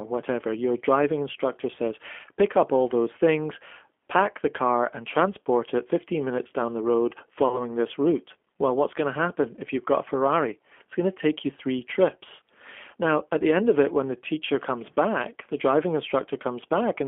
or whatever. Your driving instructor says, pick up all those things, pack the car, and transport it 15 minutes down the road following this route. Well, what's going to happen if you've got a Ferrari? It's going to take you three trips. Now, at the end of it, when the teacher comes back, the driving instructor comes back and